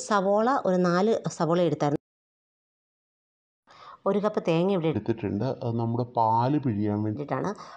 സവോള ഒരു നാല് സവോള എടുത്തായിരുന്നു ഒരു കപ്പ് തേങ്ങ ഇവിടെ എടുത്തിട്ടുണ്ട് അത് നമ്മുടെ പാല് പിഴിയാൻ വേണ്ടിയിട്ടാണ്